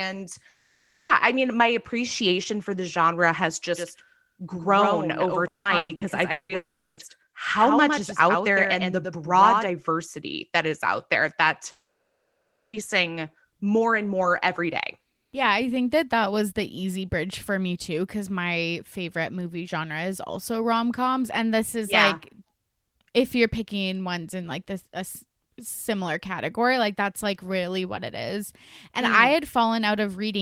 And I mean, my appreciation for the genre has just grown over time because I've realized how much is out there and the broad diversity that is out there that increasing more and more every day. Yeah, I think that that was the easy bridge for me too, because my favorite movie genre is also rom coms. And this is yeah. like, if you're picking ones in like this, a, similar category. Like that's like really what it is. And mm. I had fallen out of